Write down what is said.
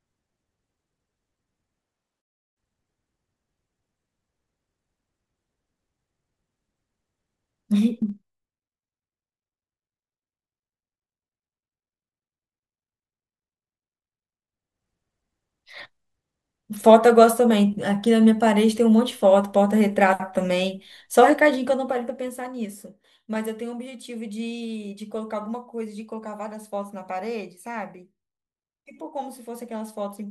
Foto eu gosto também. Aqui na minha parede tem um monte de foto, porta-retrato também. Só um recadinho que eu não parei para pensar nisso. Mas eu tenho o objetivo de, de colocar alguma coisa, de colocar várias fotos na parede, sabe? Tipo como se fosse aquelas fotos em